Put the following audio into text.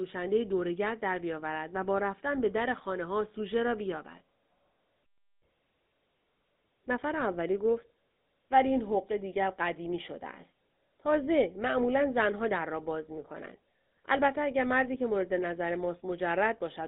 فروشنده دورگرد در بیاورد و با رفتن به در خانه ها سوژه را بیابد. نفر اولی گفت ولی این حق دیگر قدیمی شده است. تازه معمولا زنها در را باز می کنند. البته اگر مردی که مورد نظر ماست مجرد باشد